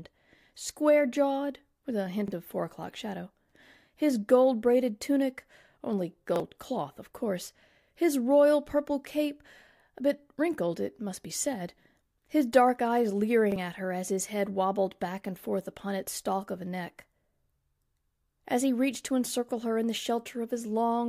square jawed, with a hint of four o'clock shadow. His gold braided tunic, only gold cloth, of course, his royal purple cape, a bit wrinkled, it must be said, his dark eyes leering at her as his head wobbled back and forth upon its stalk of a neck as he reached to encircle her in the shelter of his long,